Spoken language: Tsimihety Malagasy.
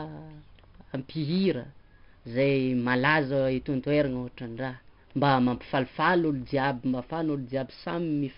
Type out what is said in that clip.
mpihira zay malaza eto an-toairagna ohatran-draha, mba mampifalifaly ôlo jiaby mba afahan'ôlo jiaby samy